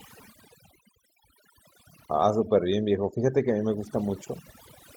Ah, súper bien, viejo. Fíjate que a mí me gusta mucho